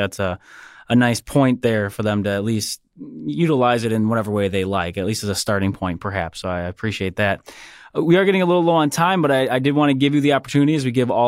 that's a a nice point there for them to at least utilize it in whatever way they like, at least as a starting point, perhaps. So I appreciate that. Uh, we are getting a little low on time, but I, I did want to give you the opportunity as we give all